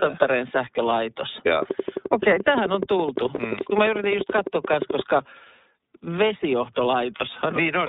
Tampereen sähkölaitos. Okei, okay, tähän on tultu. Mm. Kun mä yritin just katsoa kanssa, koska vesijohtolaitoshan niin on.